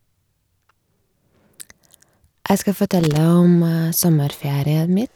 Jeg skal fortelle om sommerferien mitt.